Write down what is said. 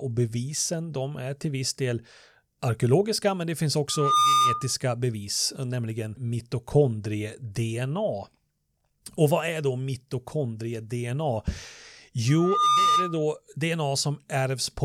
och bevisen de är till viss del arkeologiska men det finns också genetiska bevis, nämligen mitokondrie-DNA. Och vad är då mitokondrie-DNA? Jo, det är det då DNA som ärvs på